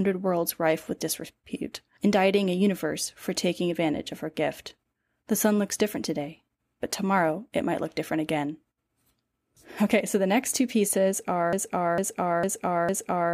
hundred worlds rife with disrepute, indicting a universe for taking advantage of her gift. The sun looks different today, but tomorrow it might look different again. Okay, so the next two pieces are